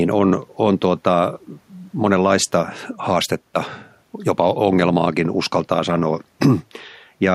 niin on, on tuota monenlaista haastetta, jopa ongelmaakin uskaltaa sanoa. Ja